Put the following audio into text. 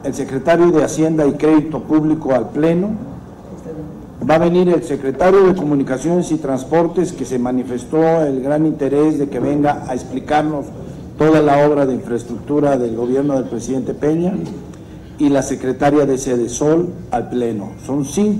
el secretario de Hacienda y Crédito Público al Pleno, va a venir el secretario de Comunicaciones y Transportes que se manifestó el gran interés de que venga a explicarnos toda la obra de infraestructura del gobierno del presidente Peña y la secretaria de Sede Sol al Pleno. Son cinco